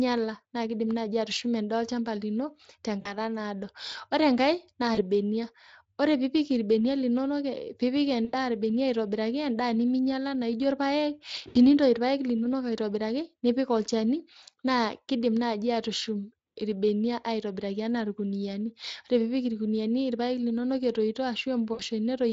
naa keidim naaji atushuma endaa olchamba lino tenkata naodo, ore enkae naa irbenia, ore piipik irbenia linono, piipik endaa irbenia aitobiraki endaa nemeinyala naijo irpaek, teniintoi irpaek linonok aitobiraki nipik olcheni naa keidim naaji aaatushum irbenia aitobiraki anaa ilkuniyani, pre piipik irkuniyani irpaek linono etoito ashu emposho niintoi